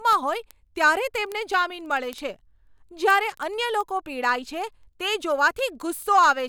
હોય ત્યારે તેમને જામીન મળે છે, જ્યારે અન્ય લોકો પીડાય છે, તે જોવાથી ગુસ્સો આવે